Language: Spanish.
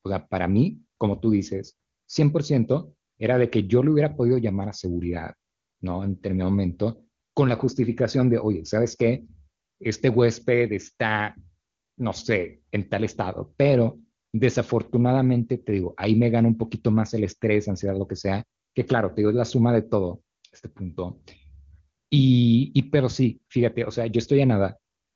O sea, para mí, como tú dices, 100% era de que yo le hubiera podido llamar a seguridad, ¿no? En determinado momento, con la justificación de, oye, ¿sabes qué? Este huésped está, no sé, en tal estado, pero desafortunadamente, te digo, ahí me gana un poquito más el estrés, ansiedad, lo que sea, que claro, te digo, es la suma de todo, este punto, y, y pero sí, fíjate, o sea, yo estoy a nada